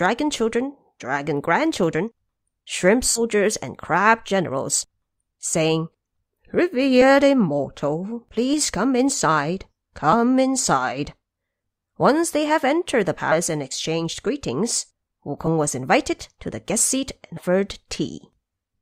dragon children, dragon grandchildren, shrimp soldiers, and crab generals, saying, Revered immortal, please come inside, come inside. Once they have entered the palace and exchanged greetings, Wukong was invited to the guest seat and offered tea.